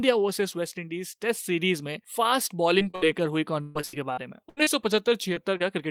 India versus West Indies test series में fast bowling को लेकर हुई कंट्रोवर्सी के बारे में 1975-76 का क्रिकेटिंग